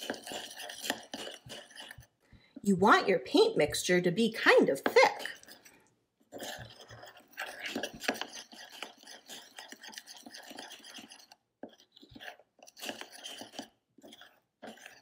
you want your paint mixture to be kind of thick.